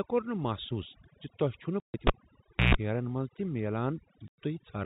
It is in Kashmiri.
كور نہٕ محسوس زِ توہہِ چھٗنہٕ پتِمین پھیرن منز تہِ میلان توہہِ ژھاران